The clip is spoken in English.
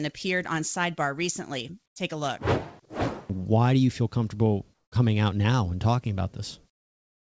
appeared on Sidebar recently. Take a look. Why do you feel comfortable coming out now and talking about this?